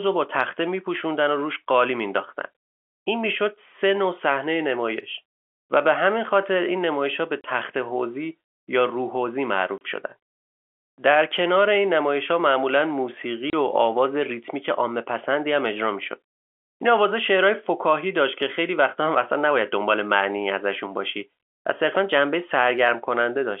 با تخته میپوشوندن و روش قالی مینداختن این میشد سه نوع صحنه نمایش و به همین خاطر این نمایش ها به تخت حوزی یا روحوزی معروف شدن در کنار این نمایش ها معمولا موسیقی و آواز ریتمیک آمه پسندی هم اجرا شد این آواز شعرهای فکاهی داشت که خیلی وقتا هم اصلا نباید دنبال معنی ازشون باشی و صرفا جنبه سرگرم کننده